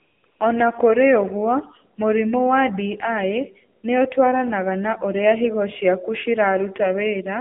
O na kũrĩ ũguo, mũrimũ wa DI nĩ ũtwaranaga na ũrĩa higo ciaku ciraruta wĩra